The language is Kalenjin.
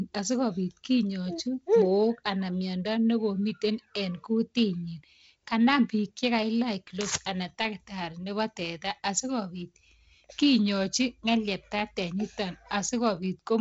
asikobit kinyaachi mook anan mnyondo nekomite en kutitnyi. kanam biik chekailach gloves ana daktari nebo teta asikobit kinyaachi ng'eliepta tanyitok asikobit